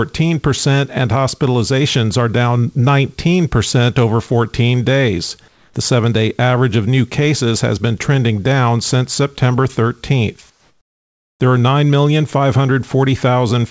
14%, and hospitalizations are down 19% over 14 days. The seven day average of new cases has been trending down since September 13th. There are 9,540,596